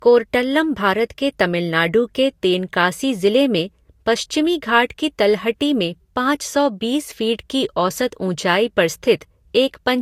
कोर्टल्लम भारत के तमिलनाडु के तेनकासी ज़िले में पश्चिमी घाट की तलहटी में पाँच सौ बीस फीट की औसत ऊँचाई पर स्थित एक